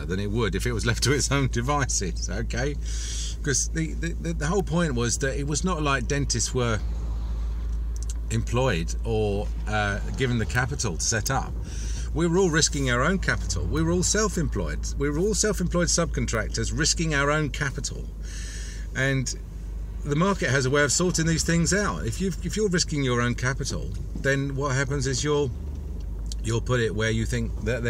than it would if it was left to its own devices okay because the, the, the whole point was that it was not like dentists were employed or uh, given the capital to set up we were all risking our own capital. We were all self employed. We were all self employed subcontractors risking our own capital. And the market has a way of sorting these things out. If, you if you're risking your own capital, then what happens is you'll, you'll put it where you think that